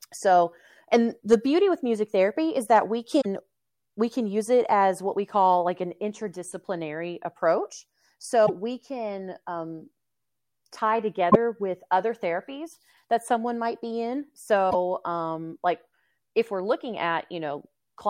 So, and the beauty with music therapy is that we can we can use it as what we call like an interdisciplinary approach. So we can um, tie together with other therapies that someone might be in. So, um, like if we're looking at you know